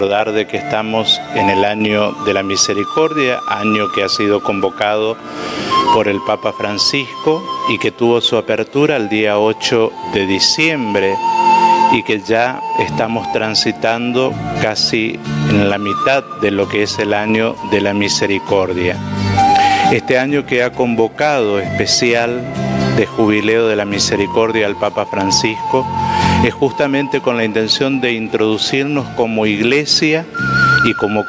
de que estamos en el año de la misericordia, año que ha sido convocado por el Papa Francisco y que tuvo su apertura el día 8 de diciembre y que ya estamos transitando casi en la mitad de lo que es el año de la misericordia. Este año que ha convocado especial de jubileo de la misericordia al Papa Francisco es justamente con la intención de introducirnos como iglesia y como